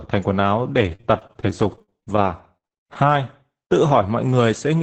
thành quần áo để tập thể dục và hai Tự hỏi mọi người sẽ